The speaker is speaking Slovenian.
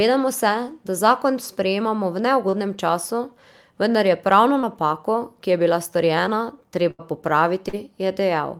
Zavedamo se, da zakon sprejemamo v neugodnem času, vendar je pravno napako, ki je bila storjena, treba popraviti, je dejal.